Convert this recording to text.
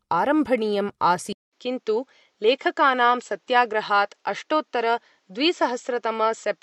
आरम्भणीयम् आसीत्, किन्तु लेखकानां सत्याग्रहात्, अष्टोत्तर द्विसहस्रतम